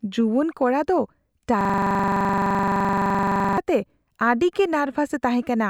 ᱡᱩᱣᱟᱹᱱ ᱠᱚᱲᱟ ᱫᱚ ᱵᱟᱠᱷᱨᱟᱛᱮ ᱟᱹᱰᱤᱜᱮ ᱱᱟᱨᱵᱷᱟᱥᱮ ᱛᱟᱦᱮᱸ ᱠᱟᱱᱟ